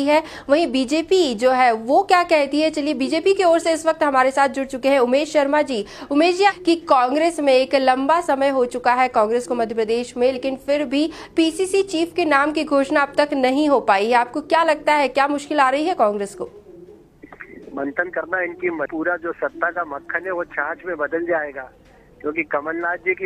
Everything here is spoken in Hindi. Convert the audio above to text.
है वहीं बीजेपी जो है वो क्या कहती है चलिए बीजेपी की ओर से इस वक्त हमारे साथ जुड़ चुके हैं उमेश शर्मा जी उमेश जी कि कांग्रेस में एक लंबा समय हो चुका है कांग्रेस को मध्य प्रदेश में लेकिन फिर भी पी चीफ के नाम की घोषणा अब तक नहीं हो पाई आपको क्या लगता है क्या मुश्किल आ रही है कांग्रेस को मंथन करना इनकी पूरा जो सत्ता का मक्खन है वो छाछ में बदल जाएगा क्योंकि कमलनाथ जी की